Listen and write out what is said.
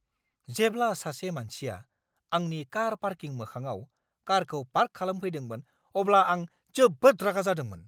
जेब्ला सासे मानसिया आंनि कार पार्किं मोखाङाव कारखौ पार्क खालामफैदोंमोन अब्ला आं जोबोद रागा जादोंमोन।